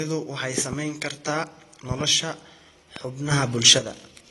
waxay saamayn kartaa nolosha xubnaha bulshada.